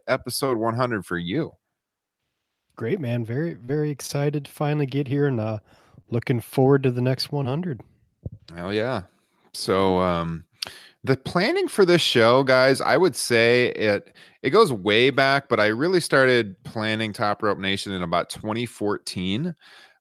episode 100 for you? Great, man. Very, very excited to finally get here and uh, looking forward to the next 100. Hell yeah. So, um, the planning for this show guys i would say it it goes way back but i really started planning top rope nation in about 2014